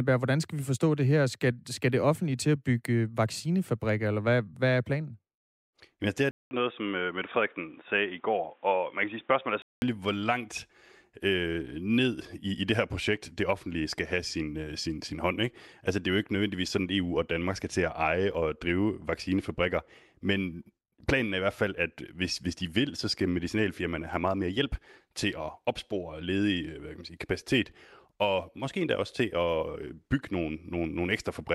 Anneberg, hvordan skal vi forstå det her? Skal, skal det offentlige til at bygge øh, vaccinefabrikker, eller hvad, hvad er planen? Jamen, altså, det her det er jo sådan noget, som øh, Mette Frederiksen sagde i går, og man kan sige, spørgsmålet er selvfølgelig, hvor langt øh, ned i, i det her projekt, det offentlige skal have sin, øh, sin, sin hånd. Ikke? Altså, det er jo ikke nødvendigvis sådan, at EU og Danmark skal til at eje og drive vaccinefabrikker, men planen er i hvert fald, at hvis, hvis de vil, så skal medicinalfirmaerne have meget mere hjælp til at opspore ledig øh, hvad kan man sige, kapacitet, og måske endda også til at øh, bygge nogle, nogle, nogle ekstra fabrikker,